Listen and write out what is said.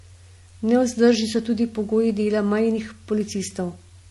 Nevzdržni so tudi pogoji dela mejnih policistov.